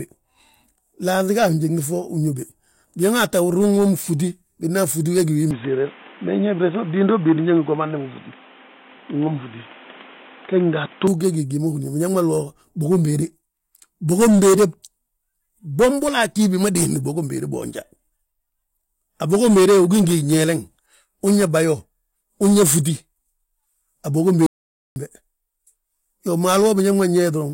laafi ga a fnjiŋni fo uñóbe, biñaŋaa tta ruŋ womi gfúti, bina yaa fúti we gí win biserer. Me bdiidoo bdiindi ñe ngi gomande mo fúti, nwom fúti, ge gdúbatu ge gí gi ma húri yaa biñaŋ ma loo bogon béede, bogon béede bwom bola ggi bi ma yoofni bogon béede boonja. A bogon béede ugí ngi ñeelen unyaa bayo, unyaa fúti, a bogo béedi bembe. Iyoo, maalu wo biñaŋ ma nyaa ye doroŋ.